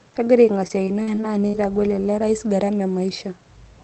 kagira aing'asiakino enaa neitagol ele rais garama ee maisha